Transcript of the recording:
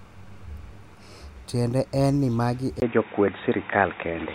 tiende en ni magi e jo kwed sirikal kende